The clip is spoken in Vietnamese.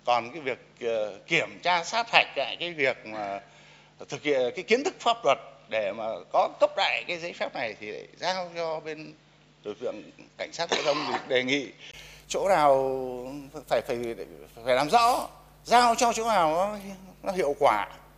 còn cái việc ờ, kiểm tra sát hạch lại cái việc mà thực hiện cái kiến thức pháp luật để mà có cấp lại cái giấy phép này thì giao cho bên lực lượng cảnh sát giao thông thì đề nghị chỗ nào phải phải phải làm rõ giao cho chỗ nào nó, nó hiệu quả